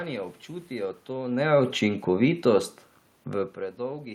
občutijo to neučinkovitost v predolgih